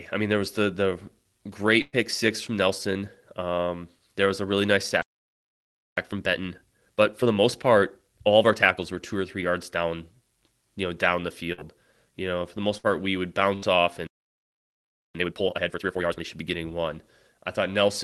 I mean, there was the, the great pick six from Nelson, um, there was a really nice sack from Benton. But for the most part, all of our tackles were two or three yards down, you know, down the field. You know, for the most part, we would bounce off and they would pull ahead for three or four yards when they should be getting one. I thought Nelson